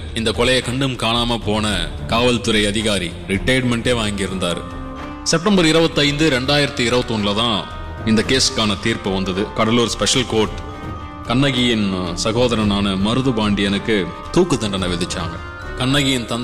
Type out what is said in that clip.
இந்த கொலையை கண்டும் காணாமல் போன காவல்துறை அதிகாரி ரிட்டையர்மெண்ட்டே வாங்கியிருந்தார் செப்டம்பர் இருபத்தைந்து ரெண்டாயிரத்தி இருபத்தொன்னில் தான் இந்த கேஸுக்கான தீர்ப்பு வந்தது கடலூர் ஸ்பெஷல் கோர்ட் கண்ணகியின் சகோதரனான மருது பாண்டியனுக்கு தூக்கு தண்டனை விதிச்சாங்க கண்ணகியின்